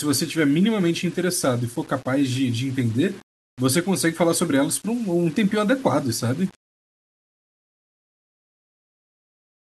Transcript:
você tiver minimamente interessado e for capaz de, de entender, você consegue falar sobre elas por um, um tempinho adequado, sabe?